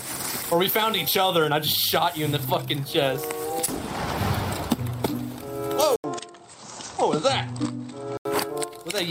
Or we found each other and I just shot you in the fucking chest. Whoa! What was that? Was that